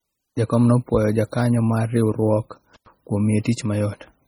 jakom ne opwoyo jokanyo mar riwruok kuom miye tich mayot